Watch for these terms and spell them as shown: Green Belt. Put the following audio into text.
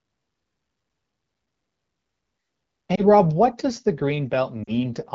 Hey Rob, what does the Green Belt mean to